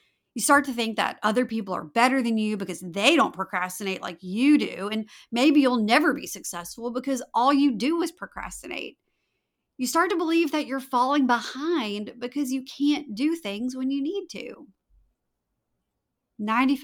you start to think that other people are better than you because they don't procrastinate like you do. And maybe you'll never be successful because all you do is procrastinate. You start to believe that you're falling behind because you can't do things when you need to.